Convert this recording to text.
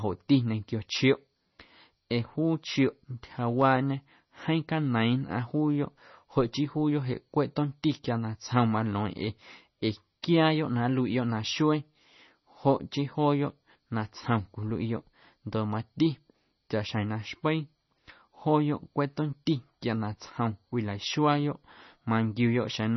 majoꞌti ñequio chioꞌ ee juu chioꞌ ntyjawaañe jeeⁿ caneiiⁿ nnꞌaⁿ juuyoꞌ joꞌ chii juuyoꞌ jeꞌ cweꞌ tomti quia natsjom malueeⁿꞌeⁿ ee ee quiaayoꞌ na nluiꞌyoꞌ naxuee joꞌ chii jooyoꞌ natsjom cwiluiꞌyoꞌ ndoꞌ mati chaꞌxjeⁿ na xpeii jooyoꞌ cweꞌ tomti quia natsjom cwilaxuaayoꞌ manquiuyoꞌ xjeⁿ